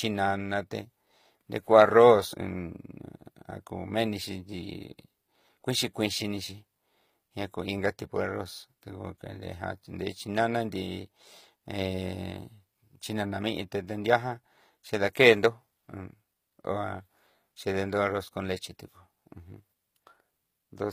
chinana té nri kó arroz en ak enixi yii kuxhi kueni ni xi ña ko inga tipo arroz tuku kende jan nre xhinana nri he xhinana mití nde tendiajan xhidakendó ohá xhinendó arroz con leche tulu uj.